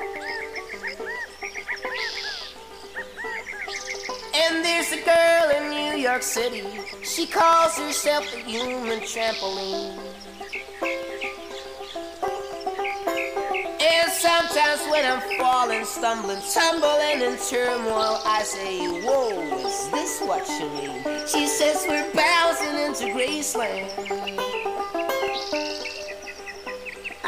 And there's a girl York City. She calls herself a human trampoline. And sometimes when I'm falling, stumbling, tumbling in turmoil, I say, Whoa, is this what you mean? She says, We're bouncing into Graceland.